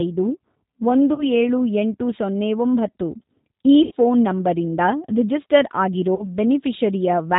ಈ ಫ಼ೋನ್‌ ನಂಬರಿಂದ ರಿಜಿಸ್ಟರ್‌ ಆಗಿರೋ ಬೆನಿಫಿ಼ಷರಿಯ